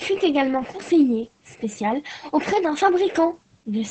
fut également conseiller spécial auprès d'un fabricant de